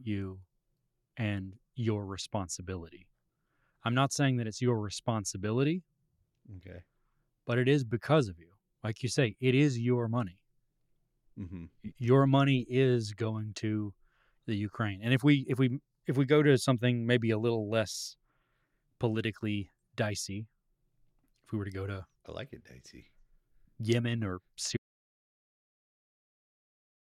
you and your responsibility i'm not saying that it's your responsibility okay but it is because of you like you say it is your money Mm-hmm. Your money is going to the Ukraine. And if we if we if we go to something maybe a little less politically dicey, if we were to go to I like it dicey. Yemen or Syria